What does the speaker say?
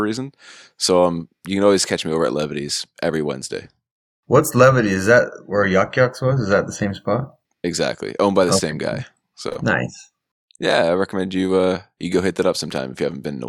reason. So um, you can always catch me over at Levity's every Wednesday. What's Levity? Is that where Yuk Yuk's was? Is that the same spot? Exactly, owned by the same guy. So nice. Yeah, I recommend you uh you go hit that up sometime if you haven't been in a